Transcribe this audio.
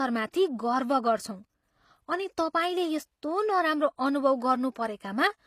गर्व गर्छौँ अनि तपाईँले यस्तो नराम्रो अनुभव गर्नुपरेकामा